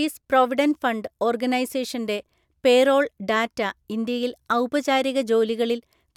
provident fund ഓർഗനൈസേഷന്റെ payroll‍ data ഇന്ത്യയില്‍ ഔപചാരിക ജോലികളില്‍